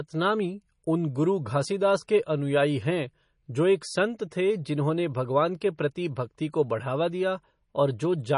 सतनामी, उन गुरु घासीदास के अनुयायी हैं, जो एक संत थे जिन्होंने भगवान के प्रति भक्ति को बढ़ावा दिया और जो जाति